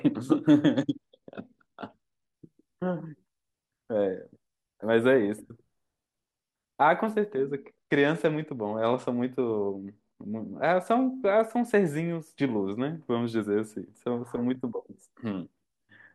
É, mas é isso. Ah, com certeza. Criança é muito bom. Elas são muito. mu- Elas são, elas são serzinhos de luz, né? Vamos dizer assim. São, são muito bons. Hum,